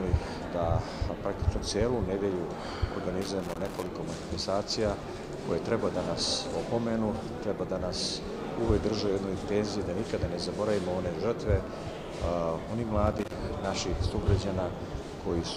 da praktično cijelu nedelju organizujemo nekoliko manifestacija koje treba da nas opomenu, treba da nas uvek drže u jednoj tenziji, da nikada ne zaboravimo one žrtve, uh, oni mladi naših sugrađana koji su